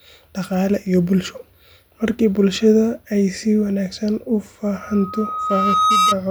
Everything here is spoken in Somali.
dhaqaale iyo bulsho. Markii bulshada ay si wanaagsan u fahanto